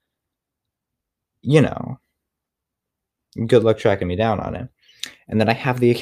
you know, good luck tracking me down on it. And then I have the